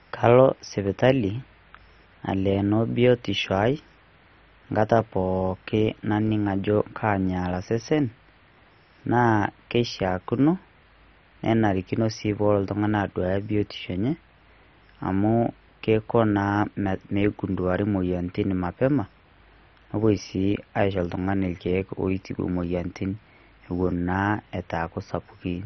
Kalo sipitali alenoo biotisho aii engata pookin naning' ajo kanyaala sesen naa keishaakino naa kenarikino sii peelo oltung'ani aduaya biotisho enye amu eiko naa meigunduari imoyiaritin Mapema nepoi sii aisho oltung'ani irkiek oitibu imoyiaritin eiton naa eitu eeku isapukin